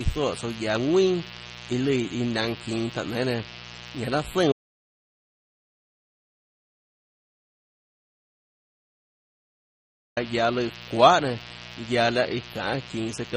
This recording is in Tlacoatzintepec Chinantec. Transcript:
iã zoè tsouã guía ðuinà iã lùã iã naønå çinå táhå nénâ nenã ñanã nanâ zùnã guiaå lùã çuahà nenã guiaå laâ iå çanê çinå søã